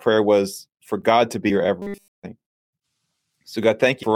prayer was for God to be your everything. So, God, thank